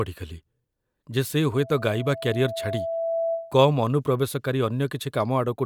ପଡ଼ିଗଲି ଯେ ସେ ହୁଏତ ଗାଇବା କ୍ୟାରିଅର ଛାଡ଼ି କମ୍ ଅନୁପ୍ରବେଶକାରୀ ଅନ୍ୟ କିଛି କାମ ଆଡ଼କୁ